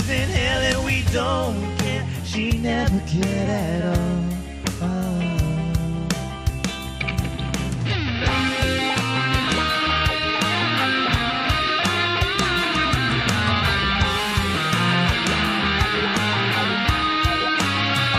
in hell and we don't care. She never cared at all.